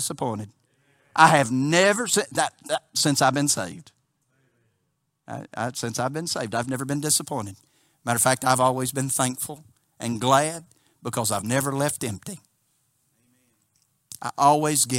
disappointed. I have never that, that since I've been saved. I, I, since I've been saved, I've never been disappointed. Matter of fact, I've always been thankful and glad because I've never left empty. I always